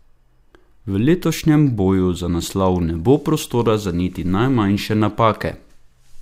V letošnjem boju za naslov ne bo prostora za niti najmanjše napake.